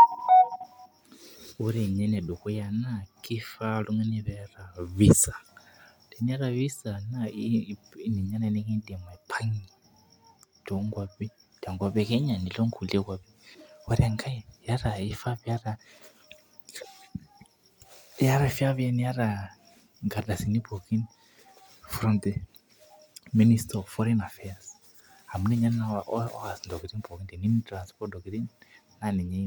Ore nye enedukuya na kifaa oltungani peeta visa teniata visa na ninye nai nikindim aipangie tenkop ekenya nilo enkae kop ore enkae kifaa piata nkardasini pooki from the ministry of foreign affairs amu ninye oas ntokitin pooki